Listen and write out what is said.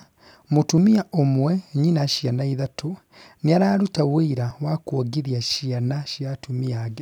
mũtumia ũmwe nyina ciana ithatũ nĩararuta ũira wa kuongithia ciana cia atumia angĩ